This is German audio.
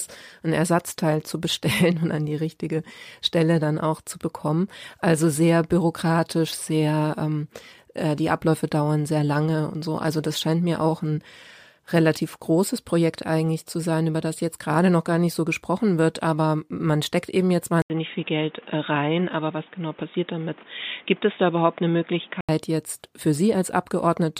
ein Ersatzteil zu bestellen und an die richtige Stelle dann auch zu bekommen. Also sehr bürokratisch, sehr ähm, äh, die Abläufe dauern sehr lange und so. Also das scheint mir auch ein relativ großes Projekt eigentlich zu sein, über das jetzt gerade noch gar nicht so gesprochen wird, aber man steckt eben jetzt wahnsinnig viel Geld äh, rein, aber was genau passiert damit? Gibt es da überhaupt eine Möglichkeit jetzt für Sie als Abgeordnete